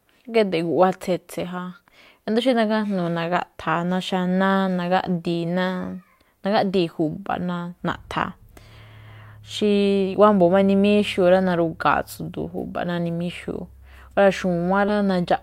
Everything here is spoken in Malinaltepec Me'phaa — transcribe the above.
géde̱e̱ꞌ guꞌwáá tsetse ja, ído̱ xí nagájnuu̱ nagáꞌtha̱a̱ ná xanáá, nagaꞌdii̱, nagaꞌdii̱ ju̱ba̱ ná naꞌthaa̱, xí wámbo̱o̱ máꞌ nimíxuu̱ rá narugua̱a̱ tsu̱du̱u̱ ju̱ba̱ꞌ ná nimíxuu̱. Óra̱ xu̱wán rá, nandxaꞌwée̱